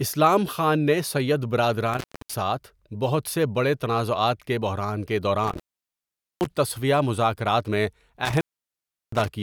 اسلام خان نے سید برادران ساتھ بہت سے بڑے تنازعات کے بحران کے دوران تصفیہ مذاکرات میں